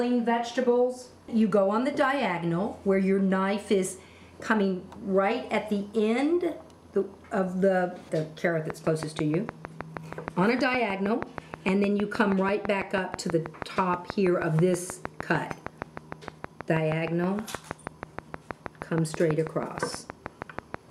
vegetables. You go on the diagonal where your knife is coming right at the end of the, the carrot that's closest to you. On a diagonal, and then you come right back up to the top here of this cut. Diagonal, come straight across.